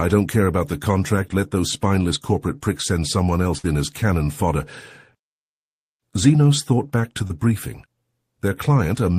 I don't care about the contract. Let those spineless corporate pricks send someone else in as cannon fodder. Zenos thought back to the briefing. Their client, a